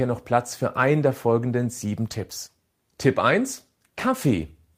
noch Platz für einen der folgenden sieben Tipps. Tipp 1. Kaffee